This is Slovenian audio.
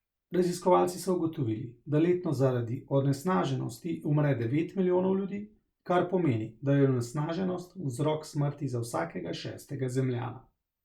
Raziskovalci so ugotovili, da letno zaradi onesnaženosti umre devet milijonov ljudi, kar pomeni, da je onesnaženost vzrok smrti za vsakega šestega Zemljana.